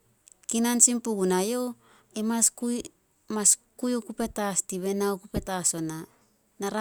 Kinan sin pugunai youh, e mas kui- mas kui oku petas dih be nao ku petas ona. Na